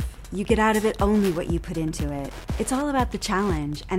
you get out of it only what you put into it. It's all about the challenge, and